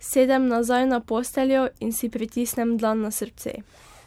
Sedem nazaj na posteljo in si pritisnem dlan na srce.